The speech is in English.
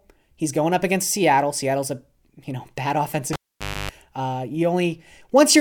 He's going up against Seattle. Seattle's a you know bad offensive Uh, you only once you're